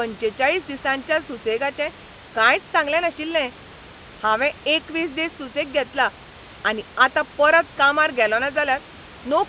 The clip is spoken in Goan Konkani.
पंचेचाळीस दिसांच्या सुसेगाचें कांयच सांगलें नाशिल्लें. हांवें एकवीस दीस सुसेग घेतला, आनी आतां परत कामार गेलोंना जाल्यार नोकरी